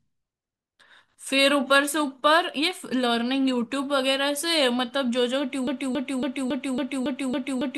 फिर ऊपर से ऊपर ये लर्निंग यूट्यूब वगैरह से मतलब जो जो ट्यूशन